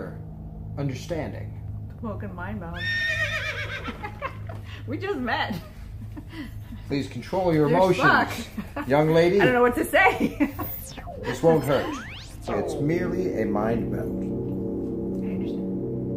understanding. The Vulcan mind meld. we just met. Please control your are emotions. Stuck. Young lady. I don't know what to say. this won't hurt. It's merely a mind understand.